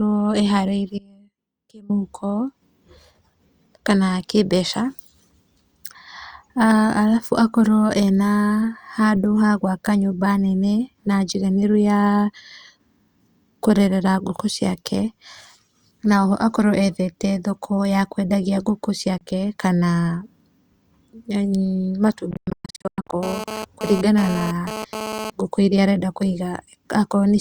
eharĩirie kĩmũhuko kana kĩmbeca, arabu akorwo ena handũ ha gwaka nyũmba nene na njiganĩru ya kũrerera ngũkũ ciake, ana oho akorwo ethete thoko ya kwendagia ngũkũ ciake kana yani matumbĩ macio akorwo kũringana na ngũkũ iria arenda kũiga akorwo nĩ